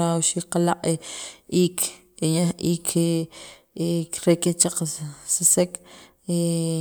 rajawxiik qalaq' iik e nik'yaj iik re kichaqajsisek